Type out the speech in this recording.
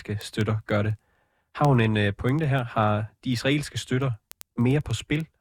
støtter gør det. Har hun en øh, pointe her? Har de israelske støtter mere på spil,